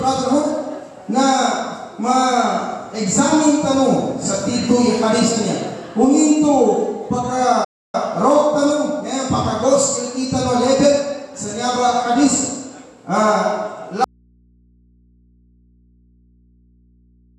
brotherhood na ma-examine tanong sa tito yung hadis niya. Kung ito pagka-rock tanong, eh, pagka-gos, kita no level sa niya ba hadis. Ah, la